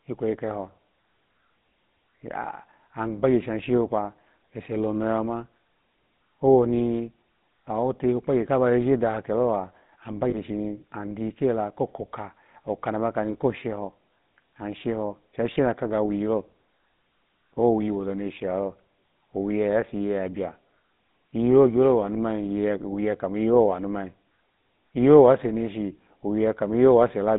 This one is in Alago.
ikweyi keho, an gbagye shia shehopa, ese lono ya wama, owoni awoteye ko kpagya ka ba yojije daha kelowa abagya shi ni adiyikaha ela ko koka, oka ni aba kani ko sheho, asheho shashishe na ga wilo, bawii owi woza neshi falo, owi ya yase iyebya, iyeho gyo wase neshi owi ya kamo iyeho wase